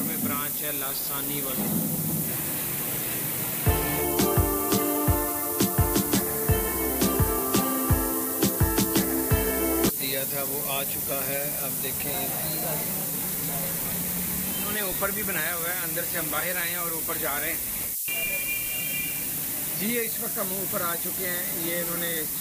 में ब्रांच है लासानी वाली दिया था वो आ चुका है अब देखें उन्होंने ऊपर भी बनाया हुआ है अंदर से हम बाहर आए हैं और ऊपर जा रहे हैं जी ये इस वक्त हम ऊपर आ चुके हैं ये इन्होंने